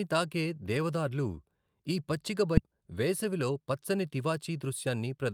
తాకే దేవదార్లు ఈ పచ్చిక వేసవిలో పచ్చని తివాచీ దృశ్యాన్ని